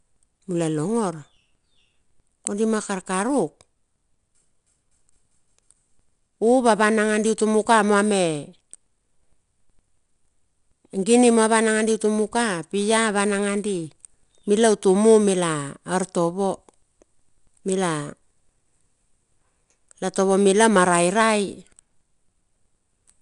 mula longor kondi ma karkaruk, u va van nangadi tumuka muame, gini mua van nandi utumuka, pi ia van nangadi mila tumu mila artovo mila, la tovo mila ma rairai.